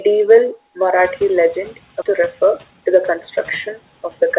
medieval Marathi legend to refer to the construction of the